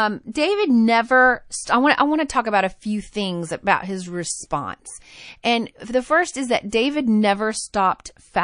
Um, David never. St- I want. I want to talk about a few things about his response, and the first is that David never stopped